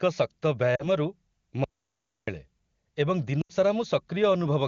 ଶକ୍ତ ବ୍ୟାୟାମରୁ ମିଳେ ଏବଂ ଦିନସାରା ମୁଁ ସକ୍ରିୟ ଅନୁଭବ